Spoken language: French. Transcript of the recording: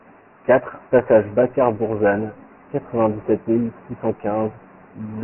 quatre passage Bacar Bourzane, quatre-vingt-dix-sept mille six cent quinze